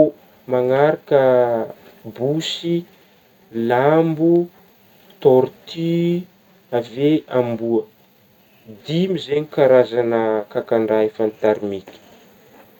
manaraka bosy lambo tortu avy eo amboa ,dimy zegny karazagna kakan-draha efa notarimiky.